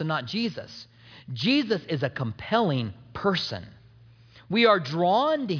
and not Jesus. Jesus is a compelling person. We are drawn to